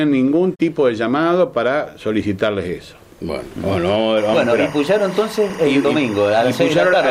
ningún tipo de llamado para solicitarles eso. Bueno, bueno, vamos y entonces el domingo a las 6 de la tarde.